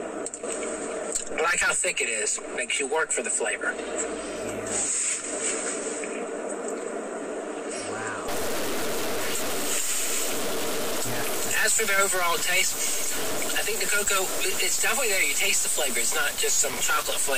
I like how thick it is. Makes you work for the flavor. Wow. As for the overall taste, I think the cocoa, it's definitely there. You taste the flavor. It's not just some chocolate flavor.